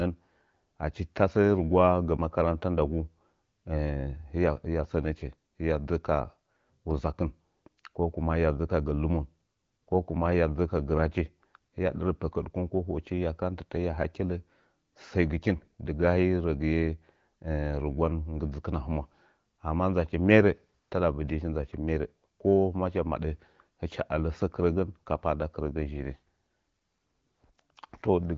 lənən achi tasə rɨgwa ka gə makarantan ndagu eh hiya sənəche dzɨ ka wuzakɨn, ko kuma hiya dzɨ ka gə lɨmo ko kuma hiya dzə'ə ka gɨrachi hiya dɨrə pəkəɗchi ko ho tochi hiya kanthi lə səigɨkin dɨgahi rəgɨye rɨgwan nggɨ dzɨkɨn a hɨmwa amma ndzakɨnmerə taɗa vɨdichi ndzachi merə kowo macha madə hɨ cha ələ səktrə gən ka pa'ada kirəgən toh